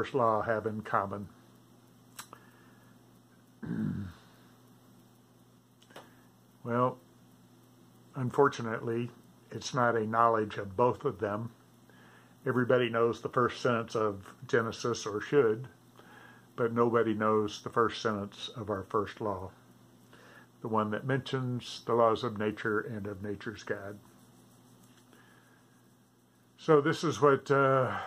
law have in common? well, unfortunately, it's not a knowledge of both of them. Everybody knows the first sentence of Genesis, or should, but nobody knows the first sentence of our first law, the one that mentions the laws of nature and of nature's God. So this is what uh,